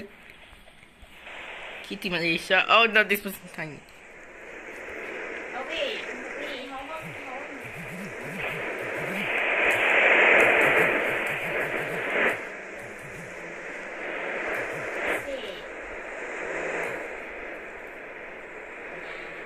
going Kitty Malaysia. Oh no, this was tiny.